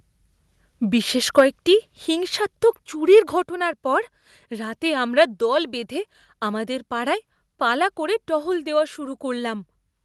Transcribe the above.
বিশেষ কয়েকটি হিংসাত্মক চুরির ঘটনার পর রাতে আমরা দল বেঁধে আমাদের পাড়ায় পালা করে টহল দেওয়া শুরু করলাম।